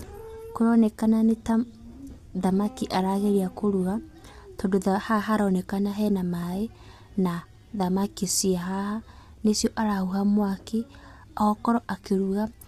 Kũronekana nĩ ta thamaki arageria kũruga, tondũ ta haha haronekana hena maĩ na thamaki ciĩ haha nĩcio arahuha mwaki, okorwo akĩruga